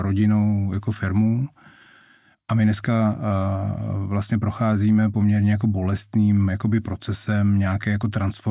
rodinou jako firmu, a my dneska eh, vlastně procházíme poměrně jako bolestným jakoby procesem nějaké jako